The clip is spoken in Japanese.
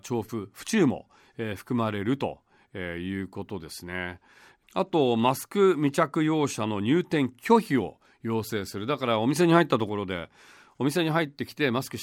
調布府中も、えー、含まれると、えー、いうことですね。あとマスク未着用者の入店拒否を要請するだからお店に入ったところでお店に入ってきてマスクし